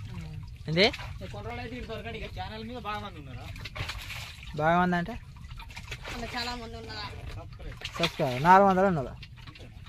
బాగా మంది అంటే చాలా మంది సబ్స్క్రైబ్ నాలుగు వందలు ఉన్నారా